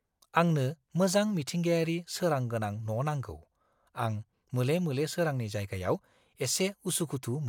"आंनो मोजां मिथिंगायारि सोरां गोनां न' नांगौ; आं मोले-मोले सोरांनि जायगायाव एसे उसुखुथु